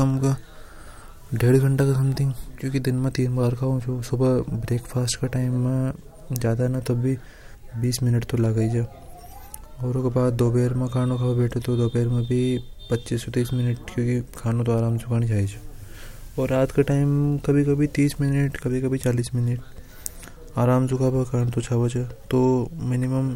भूत लंबी छलांग लगा सके च व की छलांग पच्चीस सु ली तीस फिट तक ही चल सके च ओर वो चालीस मिल प्रति घंटा की रफ्तार से चल सके च